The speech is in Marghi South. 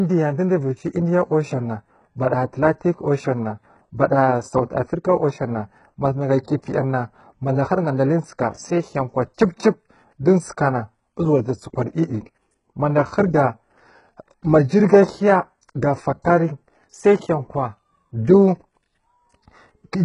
indian du duwo uviriciwo indian occianna bada atilatic occianna bada saund african occian na matumagaki figar na madu ahuri ga daliya usuka sai hiya kwa cib cib du usukana uzowa zeye sukwar iyi iyi maduahuriga ma jirigi ahiga gafa kari sai hiya kwa du ku